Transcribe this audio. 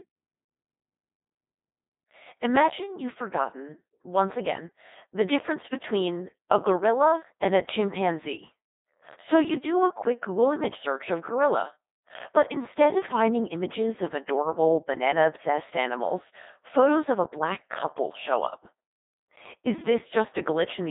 Imagine you've forgotten, once again, the difference between a gorilla and a chimpanzee. So you do a quick Google image search of gorilla. But instead of finding images of adorable, banana obsessed animals, photos of a black couple show up. Is this just a glitch in the